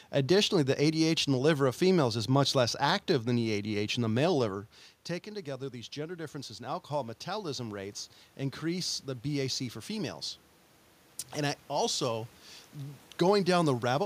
Additionally, the ADH in the liver of females is much less active than the ADH in the male liver. Taken together, these gender differences in alcohol metabolism rates increase the BAC for females. And I also, going down the rabbit